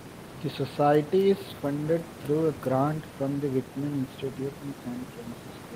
The Society is funded through a grant from the Whitman Institute in San Francisco.